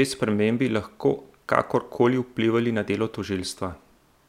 spremembi lahko kakor koli vplivali na delo tožilstva?